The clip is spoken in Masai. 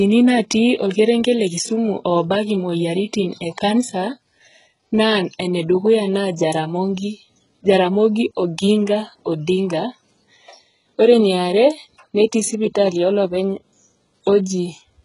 natii olkerenket le Kisumu oobak imoyiaritin e kansa naa enedukuya; jaramogi oginga odinga, ore eniare netii sipitali olopeny